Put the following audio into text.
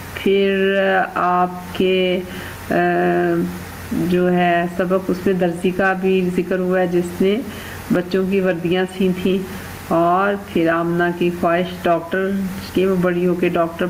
پھر آپ کے جو ہے سبق اس میں درزی کا بھی ذکر ہوا ہے جس نے بچوں کی وردیاں سی تھیں اور پھر آمنہ کی خواہش ڈاکٹر کے بڑی ہو کے ڈاکٹر